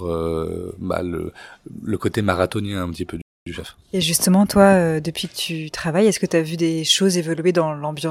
euh, bah, le, côté marathonien un petit peu du chef. Et justement, toi, depuis que tu travailles, est-ce que tu as vu des choses évoluer dans l'ambiance